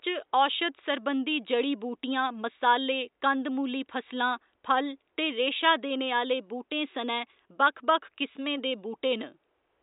च औशध सरबंधी जड़ी बूटियां, मसाले, कंद मूली फसलां, फल ते रेशा देने आह्‌‌‌ले बूह्‌‌टें सनै बक्ख बक्ख किस्में दे बूह्‌‌टे न।